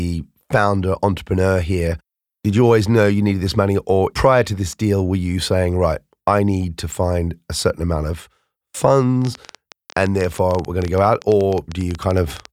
the founder entrepreneur here. Did you always know you needed this money, or prior to this deal, were you saying, right, I need to find a certain amount of funds and therefore we're going to go out? Or do you kind of